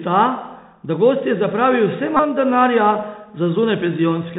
ta, da gostje zapravijo vse manj denarja za zunajpenzionske